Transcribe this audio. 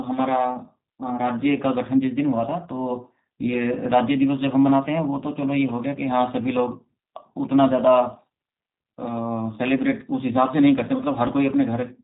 हमारा अ, राज्य का गठन जिस दिन हुआ था तो ये राज्य दिवस जब हम मनाते हैं वो तो चलो ये हो गया कि हाँ सभी लोग उतना ज़्यादा सेलिब्रेट उस हिसाब से नहीं करते मतलब हर कोई अपने घर